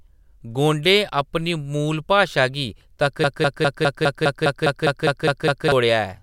गोंडें अपनी मूल भाशा गी तकरीबन ओड़ेआ ऐ।